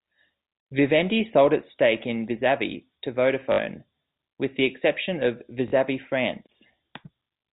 Vivendi sold its stake in Vizzavi to Vodafone, with the exception of Vizzavi France.